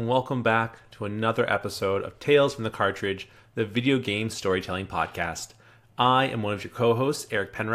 welcome back to another episode of Tales from the Cartridge, the video game storytelling podcast. I am one of your co hosts, Eric Penrod.